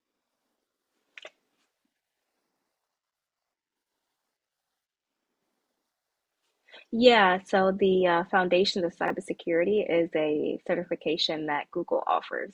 Yeah, so the uh, Foundations of Cybersecurity is a certification that Google offers.